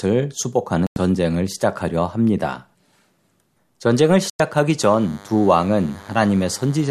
수복하는 전쟁을 시작하려 합니다. 전쟁을 시작하기 전 두 왕은 하나님의